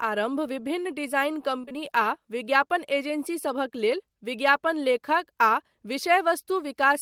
आरम्भ विभिन्न design company आ विज्ञापन एजेन्सी सभक लेल विज्ञापन लेखक आ विषय वस्तु